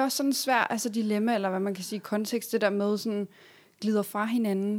også sådan svært, altså dilemma, eller hvad man kan sige, kontekst, det der med sådan, glider fra hinanden,